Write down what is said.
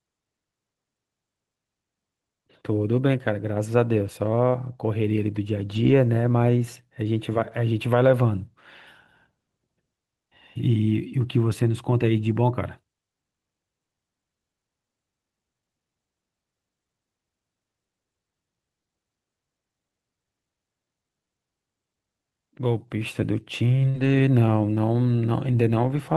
Tudo bem, cara. Graças a Deus. Só a correria ali do dia a dia, né? Mas a gente vai, a gente vai levando. E, e o que você nos conta aí de bom, cara? Golpista do Tinder? Não, não, não, ainda não ouvi falar,